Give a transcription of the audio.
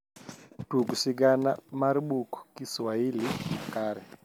tug sigana mar buk kiswaili makare